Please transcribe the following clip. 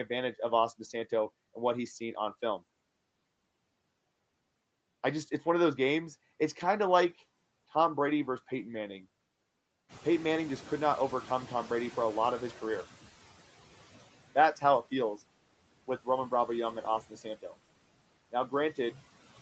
advantage of Austin DeSanto and what he's seen on film. I just it's one of those games. It's kind of like Tom Brady versus Peyton Manning. Peyton Manning just could not overcome Tom Brady for a lot of his career. That's how it feels with Roman Bravo Young and Austin DeSanto. Now, granted,